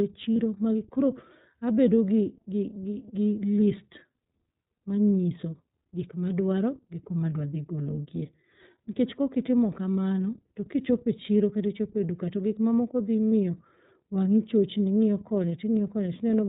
e chiro, magi. Koro abedo gi list manyiso gikmadwaro gi kumadwa dhi gologie. Nikech kokitimo kamano, to kichope chiro kata ichope duka to gik mamoko dhi miyo wang'i chochni ing'iyo koni ting'iyo koni tino